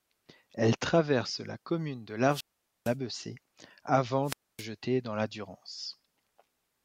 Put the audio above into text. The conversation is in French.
Elle traverse la commune de L'Argentière-la-Bessée, avant jeter dans la Durance.